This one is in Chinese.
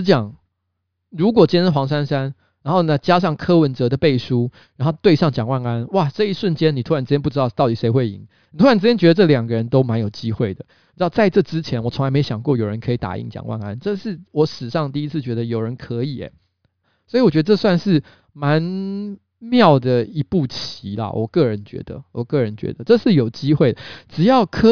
讲，如果今天黄珊珊。然后呢，加上柯文哲的背书，然后对上蒋万安，哇！这一瞬间，你突然之间不知道到底谁会赢。你突然之间觉得这两个人都蛮有机会的。你知道，在这之前，我从来没想过有人可以打赢蒋万安，这是我史上第一次觉得有人可以耶。所以我觉得这算是蛮妙的一步棋啦。我个人觉得，我个人觉得这是有机会。只要柯